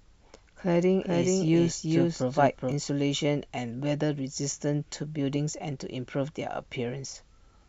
cladding is used to provide insulation and weather resistance to buildings and to improve their appearance